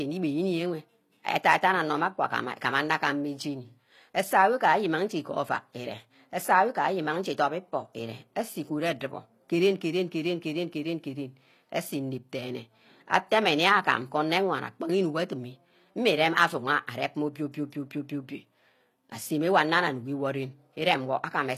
nmi bini enwe adah mmeh jem eseh wor nje imang wor igear ovack ire, eseh nje imang wor idup ibor ire eseh igod edubor gee ren gee ren gee ren eseh inep denne atemeh ini agam ko ane-wana kpa inck adim, mmi rem auugha arep mmeh aboi-bio obio-obio obio-bio abay mmeh anor amagi anuck wor gee ren irem wor agena